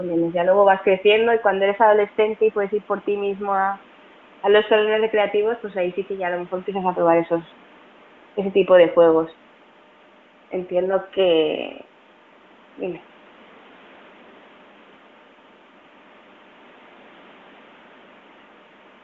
menos. Ya luego vas creciendo y cuando eres adolescente y puedes ir por ti mismo a, a los salones recreativos, pues ahí sí que ya a lo mejor empiezas a probar esos, ese tipo de juegos. Entiendo que... Dime.